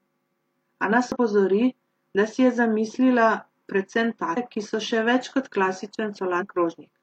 A nas opozori, da si je zamislila predvsem take, ki so še več kot klasičen solatni krožnik.